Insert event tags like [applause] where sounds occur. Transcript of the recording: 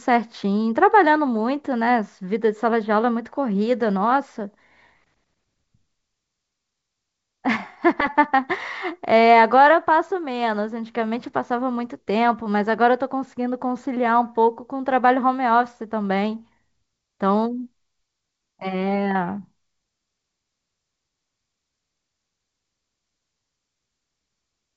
certinho. Trabalhando muito, né? Vida de sala de aula é muito corrida, nossa. [laughs] É, agora eu passo menos. Antigamente eu passava muito tempo, mas agora eu tô conseguindo conciliar um pouco com o trabalho home office também. Então, é.